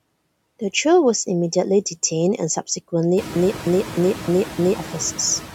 the trio was immediately detained and subsequently officers